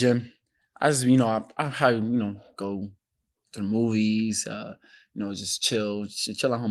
gym, I just you know I I you know go to the movies. Uh, you know, just chill, just chill at home